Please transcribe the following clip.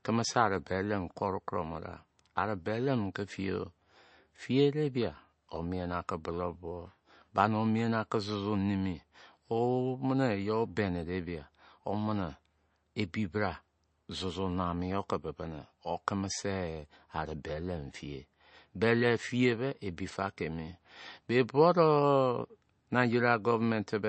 kimi se ari beli mo kore kuromi mo da. Ani beli ki fiye o. Fiye de bia, wo mien ni aki bulou bo. Bano mie aki zozo nemi. Womini oyo ọ beni de bia wo ebi bra zozo namo yo ki bibini. Wo kimise ari beli fiyee. Beli fiye bẹ ebi fa ke mi. Be buodo naijeniya government